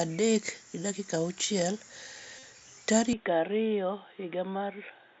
03.06.2.2018